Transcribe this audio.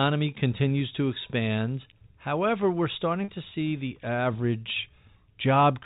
economy continues to expand. However, we're starting to see the average job